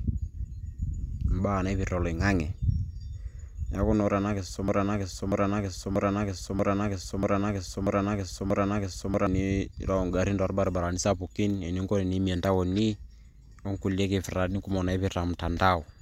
Imbaa naipirta oloing'ang'e. Neeku na ore ena kisuma tenireu igarrin torbaribarani sapuki, eninko teniimie intaoni, onkulie kipirtani kumok naipirta mtandao.